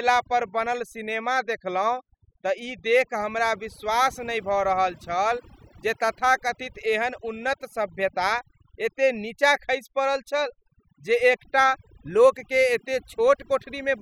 मण्डेलापर बनल सिनेमा देखलहुँ त ई देखि हमरा विश्वास नहि भ रहल छल जे तथाकथित एहन उन्नत सभ्यता एते नीचाँ खसि पड़ल छल जे एक टा लोककेँ एते छोट कोठरीमे